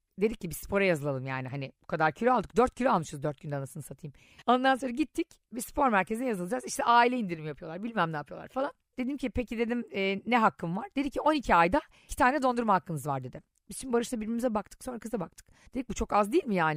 dedik ki bir spora yazılalım yani hani bu kadar kilo aldık. 4 kilo almışız 4 günde anasını satayım. Ondan sonra gittik bir spor merkezine yazılacağız. İşte aile indirimi yapıyorlar bilmem ne yapıyorlar falan. Dedim ki peki dedim e, ne hakkım var? Dedi ki 12 ayda 2 tane dondurma hakkınız var dedi. Biz şimdi Barış'la birbirimize baktık sonra kıza baktık. Dedik bu çok az değil mi yani?